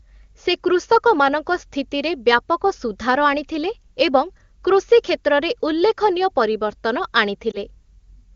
ସେ କୃଷକମାନଙ୍କ ସ୍ଥିତିରେ ବ୍ୟାପକ ସୁଧାର ଆଣିଥିଲେ ଏବଂ କୃଷି କ୍ଷେତ୍ରରେ ଉଲ୍ଲେଖନୀୟ ପରିବର୍ତ୍ତନ ଆଣିଥିଲେ ।